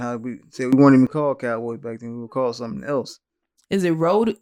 how we said we weren't even called Cowboys back then. We were called something else. Is it road